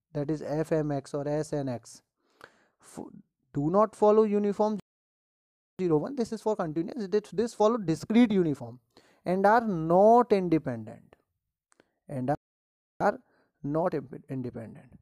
that is fmx or snx do not follow uniform 01 this is for continuous this, this follow discrete uniform and are not independent and are not independent